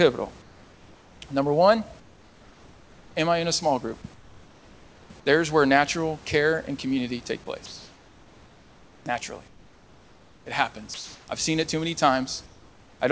pivotal. Number one, am I in a small group? There's where natural care and community take place naturally. It happens. I've seen it too many times. I